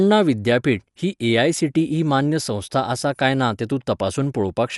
अण्णा विद्यापीठ ही एआयसीटीई मान्य संस्था आसा काय ना तें तूं तपासून पळोवपाक